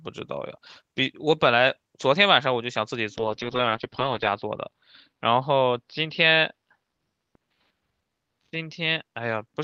不知道呀。比我本来昨天晚上我就想自己做，结果昨天晚上去朋友家做的，然后今天今天，哎呀，不